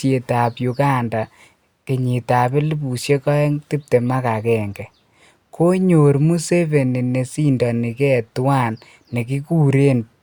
ap uganda 2021. konyor Museveni nesindoni ge tuan negiguren